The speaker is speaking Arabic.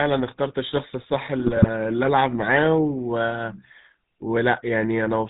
فعلا اخترت الشخص الصح اللي اللي العب معاه و... ولا يعني انا